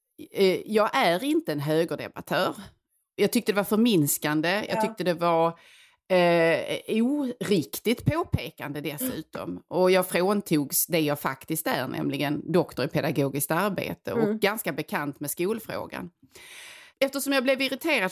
eh, jag är inte en högerdebattör. Jag tyckte det var förminskande, jag tyckte det var eh, oriktigt påpekande dessutom. Och jag fråntogs det jag faktiskt är, nämligen doktor i pedagogiskt arbete och mm. ganska bekant med skolfrågan. Eftersom jag blev irriterad